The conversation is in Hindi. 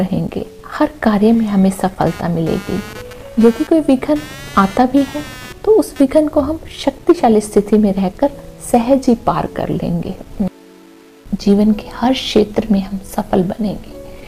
रहेंगे हर कार्य में हमें सफलता मिलेगी यदि कोई विघन आता भी है तो उस विघन को हम शक्तिशाली स्थिति में रहकर सहज ही पार कर लेंगे जीवन के हर क्षेत्र में हम सफल बनेंगे